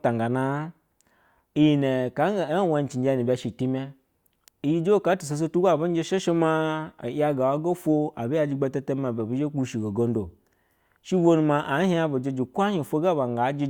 ntan gana a lyi ne kaa a wanije ni be shetime, iyi jo tusoso tugo abi njɛ shɛshe i yagawa ofwo abuyajee mgbede ma ibe abizhe bo gushigo gondu she bo numa ehi bujije ko ehie ofwo ga jɛjɛ